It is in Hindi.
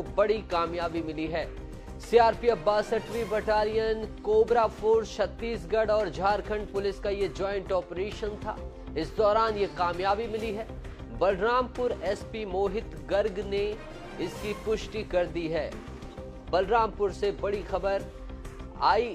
बड़ी कामयाबी मिली है सीआरपीएफ बासठवीं बटालियन कोबरा फोर्स छत्तीसगढ़ और झारखंड पुलिस का ये ज्वाइंट ऑपरेशन था इस दौरान ये कामयाबी मिली है बलरामपुर एसपी मोहित गर्ग ने इसकी पुष्टि कर दी है बलरामपुर से बड़ी खबर